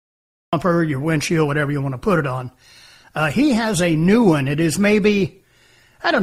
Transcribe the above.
bumper, your windshield, whatever you want to put it on. Uh, he has a new one. It is maybe, I don't